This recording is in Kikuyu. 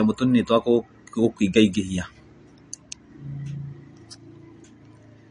tũnini twa gũkĩingaingĩhia.